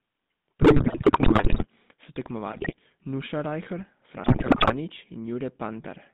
Prvi dan tekmovanja so tekmovali Nuša Rajher, Franka Anić in Jure Pantar.